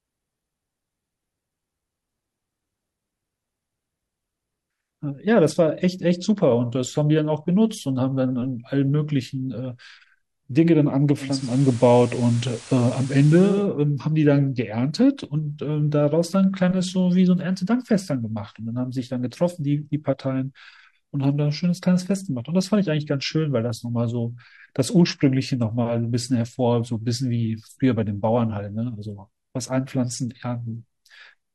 äh, ja, das war echt, echt super und das haben die dann auch genutzt und haben dann in allen möglichen äh, Dinge dann angepflanzt und angebaut und äh, am Ende ähm, haben die dann geerntet und ähm, daraus dann ein kleines, so wie so ein Erntedankfest dann gemacht. Und dann haben sich dann getroffen, die, die Parteien, und haben dann ein schönes kleines Fest gemacht. Und das fand ich eigentlich ganz schön, weil das nochmal so das Ursprüngliche nochmal so ein bisschen hervor, so ein bisschen wie früher bei den Bauern halt, ne? Also was anpflanzen, ernten.